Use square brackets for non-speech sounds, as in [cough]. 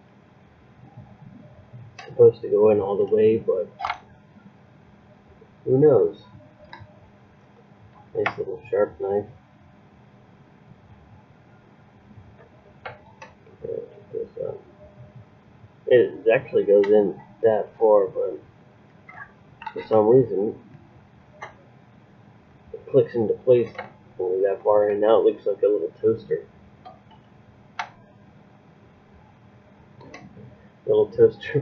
It's supposed to go in all the way, but who knows? Nice little sharp knife. it actually goes in that far, but for some reason it clicks into place only that far, and now it looks like a little toaster. Little toaster [laughs]